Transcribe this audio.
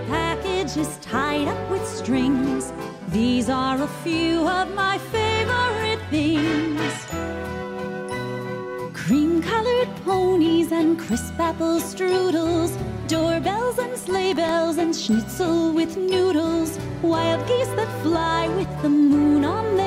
packages tied up with strings. These are a few of my favorite things. Cream colored ponies and crisp apple strudels, doorbells and sleigh bells and schnitzel with noodles, wild geese that fly with the moon